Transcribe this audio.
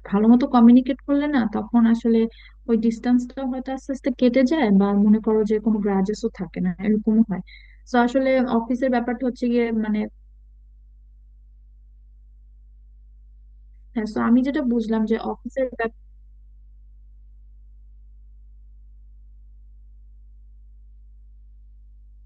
ভালো মতো কমিউনিকেট করলে না তখন আসলে ওই ডিস্টেন্সটা হয়তো আস্তে আস্তে কেটে যায় বা মনে করো যে কোনো গ্রাজেসও থাকে না এরকমও হয় তো আসলে অফিসের ব্যাপারটা হচ্ছে গিয়ে মানে হ্যাঁ তো আমি যেটা বুঝলাম যে অফিসের